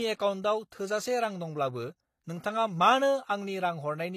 एकाउन्टाव थोजासे रां दंब्लाबो नोंथाङा मानो आंनि रां हरनायनि